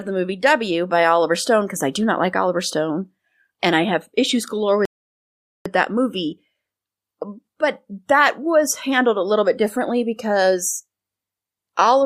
of the movie W by Oliver Stone because I do not like Oliver Stone and I have issues galore with that movie. But that was handled a little bit differently because Oliver